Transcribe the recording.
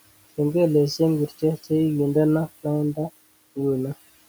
Kengeleshek ngircho chegigindeno lainda nguno